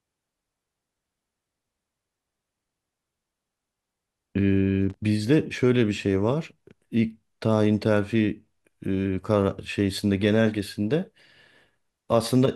Ee, bizde şöyle bir şey var. İlk tayin terfi e, kara- şeysinde genelgesinde aslında